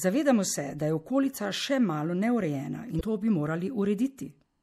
Zavedamo se, da je okolica še malo neurejena, to bi morali urediti.